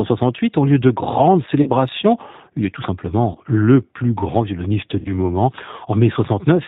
1968, ont lieu de grandes célébrations. Il est tout simplement le plus grand violoniste moment. En mai 69,